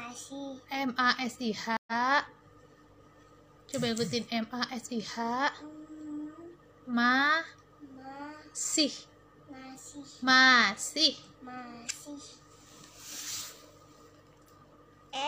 mengasih M A S I H coba ikutin M A S I H ma sih masih masih S